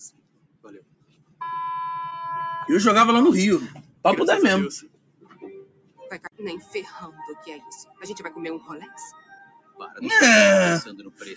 Valeu. Eu jogava lá no Rio. Papo da mesmo. Vai Nem ferrando, o que é isso? A gente vai comer um Rolex? Para, não ah, pensando no preço.